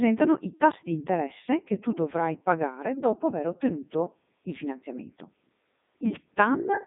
rappresentano i tassi di interesse che tu dovrai pagare dopo aver ottenuto il finanziamento. Il TAN